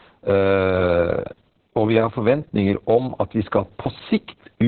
Eh, og vi har forventninger om at vi skal på sikt